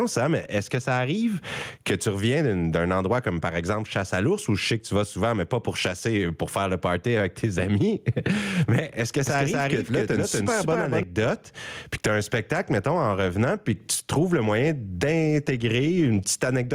ça mais est-ce que ça arrive que tu reviens d'un endroit comme par exemple chasse à l'ours, où je sais que tu vas souvent, mais pas pour chasser, pour faire le party avec tes amis, mais est-ce que ça arrive que là, tu as une super bonne anecdote puis que tu as un spectacle, mettons, en revenant, puis que tu trouves le moyen d'intégrer une petite anecdote